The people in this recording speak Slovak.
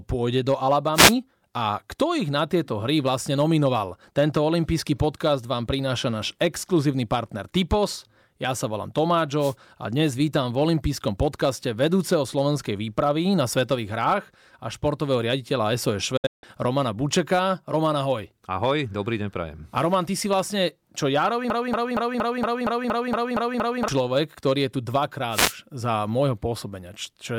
pôjde do Alabamy? A kto ich na tieto hry vlastne nominoval? Tento olimpijský podcast vám prináša náš exkluzívny partner Typos. Ja sa volám Tomáčo a dnes vítam v olympijskom podcaste vedúceho slovenskej výpravy na svetových hrách a športového riaditeľa SOSV Romana Bučeka. Roman, ahoj. Ahoj, dobrý deň prajem. A Roman, ty si vlastne čo ja robím človek, ktorý je tu dvakrát už za môjho pôsobenia, čo